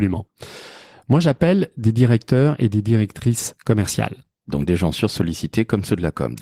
Absolument. Moi, j'appelle des directeurs et des directrices commerciales. Donc des gens sollicités comme ceux de la com. Donc,